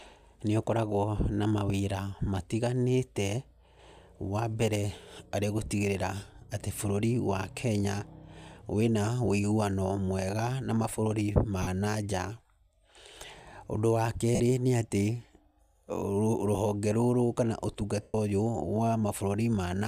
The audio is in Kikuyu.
nĩũkoragwo na mawĩra matiganĩte wambere arĩ gũtigĩrĩra atĩ bũrũri wa Kenya wĩna ũiguano mwega na mabũrũri ma na nja. Ũndũ wakerĩ nĩati rũ rũhonge rũrũ kana ũtungata ũyũ wa mabũrũri ma na